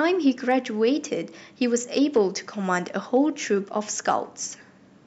time he graduated he was able to command a whole troop of scouts